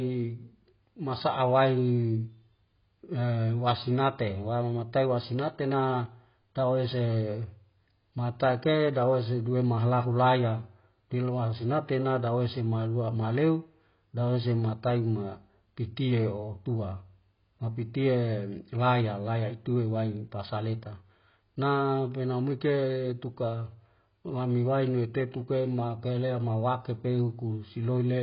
masa'a waing i e wasngate wa wa matai wasinate na dawese matake dawese duen mahalahu laya. diluar sena tena dawe se maloa maleo dawese matai ma pitie oktua mapitie laya laya itue wain pasaleta na penamike tuka mami wain newe te tuka ma kaelea mawake peu kuru siloi le